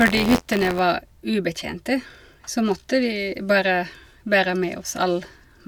fordi hyttene var ubetjente, så måtte vi bare bære med oss all